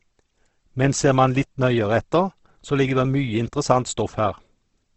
Men ser man litt nøyere etter, så ligger det mye interessant stoff her.